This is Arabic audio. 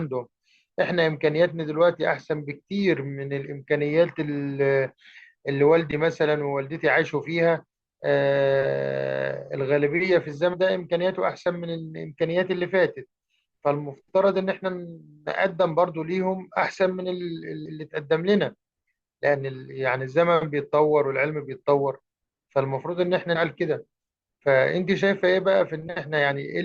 عندهم احنا امكانياتنا دلوقتي احسن بكتير من الامكانيات اللي والدي مثلا ووالدتي عاشوا فيها آه، الغالبية في الزمن ده إمكانياته أحسن من الإمكانيات اللي فاتت فالمفترض إن إحنا نقدم برضو ليهم أحسن من ال- ال- اللي اتقدم لنا لأن ال- يعني الزمن بيتطور والعلم بيتطور فالمفروض إن إحنا لكده فأنت شايفة إيه بقى في إن إحنا يعني إيه